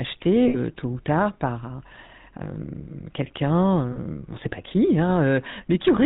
acheté euh, tôt ou tard par quelqu'un, on ne sait pas qui, hein, mais qui aurait